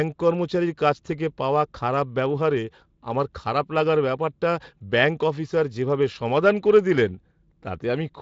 কর্মচারীর কাছ থেকে পাওয়া খারাপ ব্যবহারে আমার খারাপ লাগার ব্যাপারটা ব্যাঙ্ক অফিসার যেভাবে সমাধান করে দিলেন তাতে আমি